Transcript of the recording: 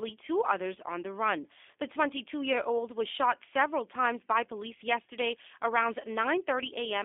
two others on the run. The 22-year-old was shot several times by police yesterday around 9:30 a.m.